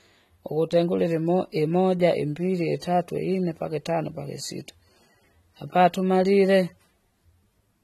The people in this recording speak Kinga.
ukutengulile imo- imoja, imbili, itatu, iine mpaka itano mpaka isita. Apatumalile,